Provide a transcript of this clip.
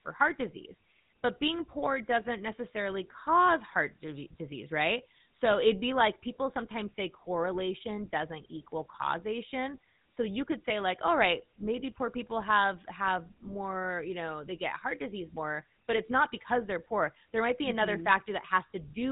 for heart disease but being poor doesn't necessarily cause heart disease, right? So it'd be like people sometimes say correlation doesn't equal causation. So you could say like, all right, maybe poor people have have more, you know, they get heart disease more, but it's not because they're poor. There might be another mm-hmm. factor that has to do